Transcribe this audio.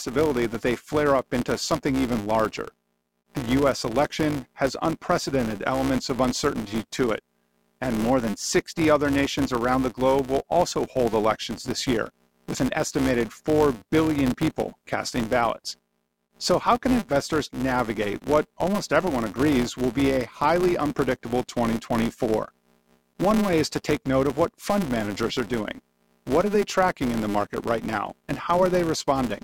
possibility that they flare up into something even larger. The U.S. election has unprecedented elements of uncertainty to it, and more than 60 other nations around the globe will also hold elections this year, with an estimated 4 billion people casting ballots. So, how can investors navigate what almost everyone agrees will be a highly unpredictable 2024? One way is to take note of what fund managers are doing. What are they tracking in the market right now, and how are they responding?